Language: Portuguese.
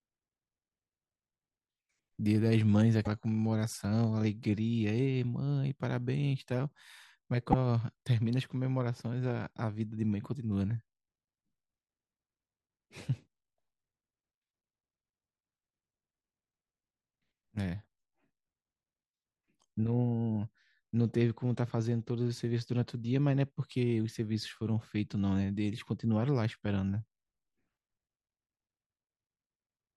Dia das Mães, aquela comemoração, alegria, ei, mãe, parabéns, e tal. Mas quando termina as comemorações, a, a vida de mãe continua, né? É. Não, não teve como estar fazendo todos os serviços durante o dia, mas não é porque os serviços foram feitos, não, né? Eles continuaram lá esperando, né?